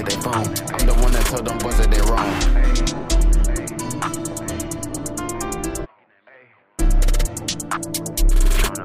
their phone. I'm the one that told them boys that they wrong.